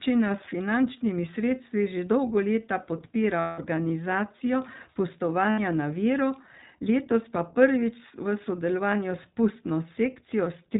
občina s finančnimi sredstvi že dolga leta podpira organizacijo pustovanja na Viru, letos pa prvič v sodelovanju s Pustno sekcijo